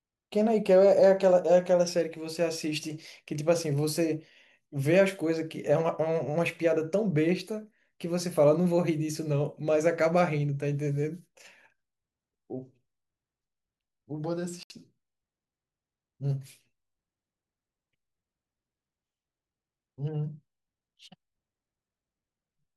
Kenan e Kel é, é aquela, é aquela série que você assiste que, tipo assim, você vê as coisas que é uma, um- umas piadas tão besta que você fala, não vou rir disso não, mas acaba rindo, tá entendendo? O, o bom dessa... Hum, hum.